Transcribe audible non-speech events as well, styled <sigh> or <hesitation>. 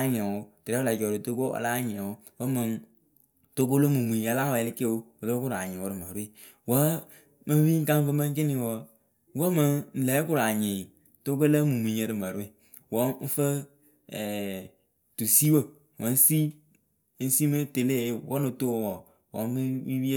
nyɩŋ wʊ. tɨrɛ wɨla jɔ rɨ Togo a láa nyɩŋ wʊ. wǝ mɨŋ Togo lo mumuŋyi la láa wɛlɩ keo o lóo koranyɩŋ ŋwɨ rɨ mɨrɨwe. wǝ mɨ pii ǝkǝ pɨmɨ ɨŋkiniŋ wɔɔ wǝ mɨŋ lǝ yokoranyɩŋ Togo lǝ mumuŋyi rɨ mǝrɨwe wǝ ŋ fɨ <hesitation> tusiwǝ wǝ ŋ si ŋ́ si mɨ teleye wǝ noto wɔɔ mɨ piiye